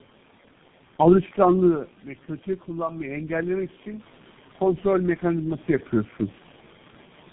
alışkanlığı ve kötü kullanmayı engellemek için kontrol mekanizması yapıyorsun.